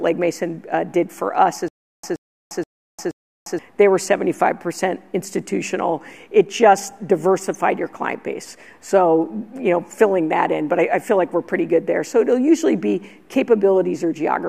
Legg Mason uh, did for us is they were 75% institutional. It just diversified your client base. So, you know, filling that in, but I, I feel like we're pretty good there. So it'll usually be capabilities or